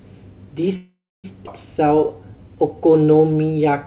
this sell Okonomiyaki